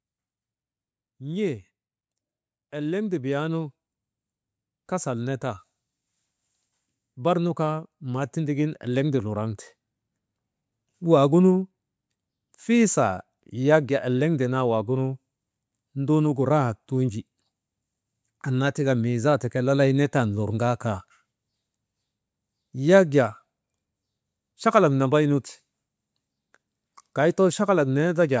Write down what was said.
n̰e eliŋde biyaanu kasal netan. Bar nu kaa maa tindigin eleŋda luraŋte, waagunu fiisaa yak eleŋde naa waagunu nduunugu raahak tuunji. Annaa taka mii zaata ke lalay netan lurŋaakaa, yak jaa chahalak nambaynu ti kay too chakhalak neenda jaa